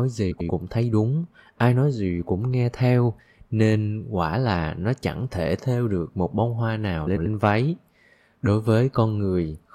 gì cũng thấy đúng ai nói gì cũng nghe theo nên quả là nó chẳng thể theo được một bông hoa nào lên váy đối với con người